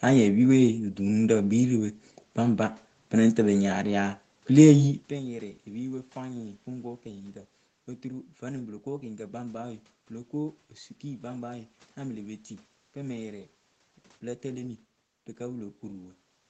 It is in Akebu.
anyɩŋ epipǝ we we dutunuŋrǝ gbii rɨ pɨ baŋbapɨ lɨŋ tɨ pɨ nyɩŋ aria pɨ le eyi pɨŋ yɩrɩ epipǝ we fwaɩ pɨŋ ko kɨnyɩŋkǝ oturu vǝ́ nɨŋ pɨ lo kɨnyɩŋkǝ baŋba we pɨ lo ko osuki baŋba we anyɩŋ pɨ le pe tii pɨŋ mɨ yɩrɩ pɨlǝ tǝ lemi rɨ kǝ pɨlo kuru wǝ